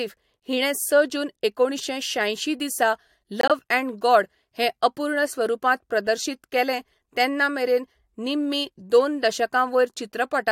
हिणें स जून एकोणिशे शांयशीं दिसा लव्ह अँड गॉड हें अपूर्ण स्वरुपांत प्रदर्शीत केलें तेन्ना मेरेन निम्मी दोन दशकां वयर चित्रपटांतल्यान